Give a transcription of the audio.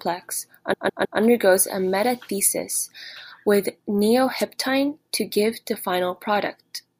complex undergoes a metathesis with neoheptyne to give the final product.